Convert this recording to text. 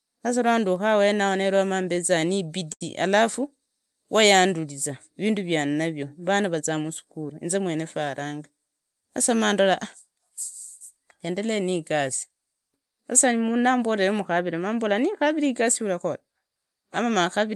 sasa loundukha awenao maambeza nibidii alafu wayanduliza na vindu viandalinavyo. Vuna vazaa musukhulu, inzo mwene fwalunga, sasa mandola ndendeloe nigasi, sasa mundu nambola mukhavire mambola nikhukharire igasi ulakhola ama makhukavire